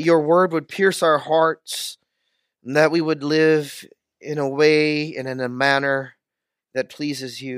your word would pierce our hearts and that we would live in a way and in a manner that pleases you,